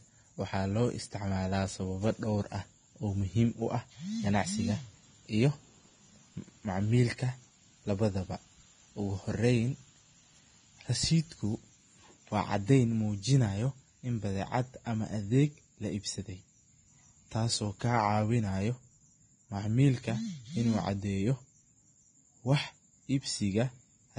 waxaa loo isticmaala sababo door ah oo muhiim u ah ganacsiga iyo macaamilka labadaba, ugu horeeyn rasiidku waa cadeen mujinaayo in badeecad ama adeeg la iibsade, taas oo kaa cawinaayo macaamilka inuu cadeeyo wax iibsiga